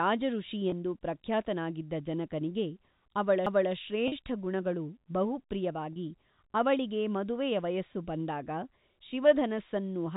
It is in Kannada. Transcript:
ರಾಜಋಷಿ ಎಂದು ಪ್ರಖ್ಯಾತನಾಗಿದ್ದ ಜನಕನಿಗೆ ಅವಳ ಶ್ರೇಷ್ಠ ಗುಣಗಳು ಬಹುಪ್ರಿಯವಾಗಿ ಅವಳಿಗೆ ಮದುವೆಯ ವಯಸ್ಸು ಬಂದಾಗ ಶಿವಧನುಸ್ಸನ್ನು